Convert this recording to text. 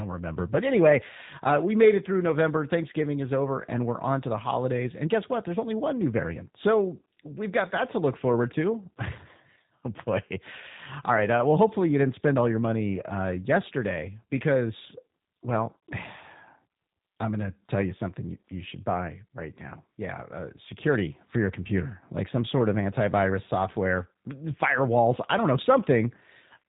don't remember. But anyway, uh, we made it through November. Thanksgiving is over and we're on to the holidays. And guess what? There's only one new variant. So we've got that to look forward to. oh boy. All right. Uh, well, hopefully you didn't spend all your money uh, yesterday because, well, I'm going to tell you something you, you should buy right now. Yeah, uh, security for your computer, like some sort of antivirus software, firewalls, I don't know, something,